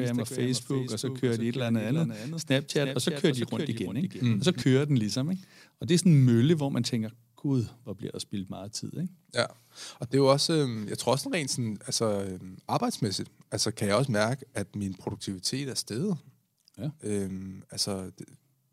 Instagram og Facebook, og så kører de et eller andet andet, Snapchat, og så kører de rundt igen, ikke? Mm. Og så kører den ligesom, ikke? Og det er sådan en mølle, hvor man tænker, gud, hvor bliver der spildt meget tid, ikke? Ja, og det er jo også, øh, jeg tror også rent sådan, altså øh, arbejdsmæssigt, altså kan jeg også mærke, at min produktivitet er steget. Ja. Øhm, altså, det,